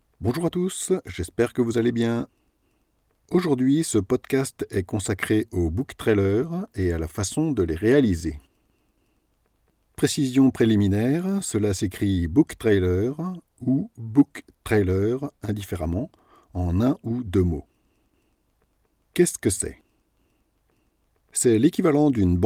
Bonjour à tous, j'espère que vous allez bien. Aujourd'hui, ce podcast est consacré aux book trailers et à la façon de les réaliser. Précision préliminaire, cela s'écrit book trailer ou book trailer indifféremment en un ou deux mots. Qu'est-ce que c'est c'est l'équivalent d'une